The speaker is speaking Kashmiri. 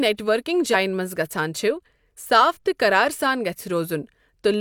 نیٹ ورکنگ جاین منٛز گژھان چھوٕ، صاف تہٕ قرار ساں گژھہِ روزن تہٕ